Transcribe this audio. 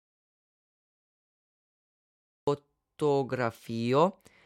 fotografijo.